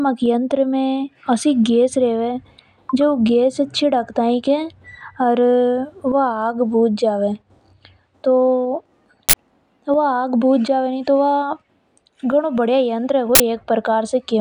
यंत्र में एक तरह की गैस रेवे जीसे छिड़कते ही आग बुझ जावे। आसा तो पानी से तो गणी देर लगे आग बुझाने में इसलिए यो यंत्र